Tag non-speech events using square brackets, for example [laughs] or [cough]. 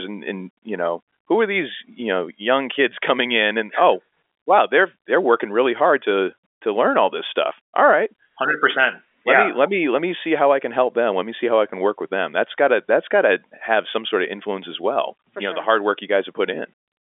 and and you know who are these you know young kids coming in and [laughs] oh wow they're they're working really hard to to learn all this stuff all right 100% let yeah. me let me let me see how I can help them. Let me see how I can work with them. That's gotta that's gotta have some sort of influence as well. For you know the hard work you guys have put in.